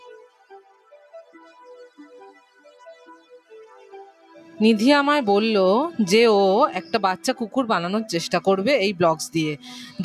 নিধি আমায় বলল যে ও একটা বাচ্চা কুকুর বানানোর চেষ্টা করবে এই ব্লগস দিয়ে